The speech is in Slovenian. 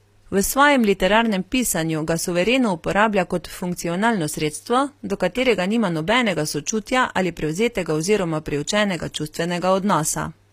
V svojem literarnem pisanju ga suvereno uporablja kot funkcionalno sredstvo, do katerega nima nobenega sočutja ali privzetega oziroma priučenega čustvenega odnosa.